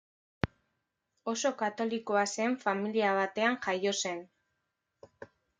Oso katolikoa zen familia batean jaio zen.